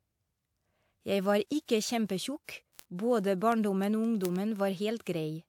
- Jeg var ikke kjempetjukk, både barndommen og ungdommen var helt grei.